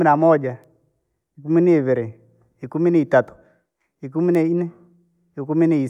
na moja, ikumi na iviri, ikumi na itatu, ikimi na inne, ikumi na